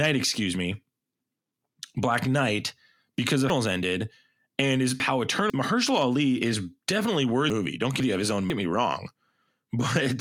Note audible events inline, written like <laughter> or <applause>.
Knight, excuse me, Black Knight, because of how Eternals ended? And is Mahershala Ali is definitely worthy of his own movie. Don't get me wrong, <laughs> but